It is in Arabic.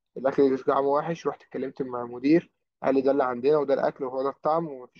الاكل اللي طعمه وحش رحت اتكلمت مع المدير قال لي ده اللي عندنا وده الاكل وهو ده الطعم ومفيش